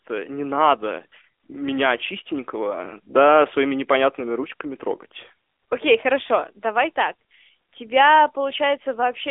не надо меня чистенького, да, своими непонятными ручками трогать. Окей, okay, хорошо, давай так. Тебя, получается, вообще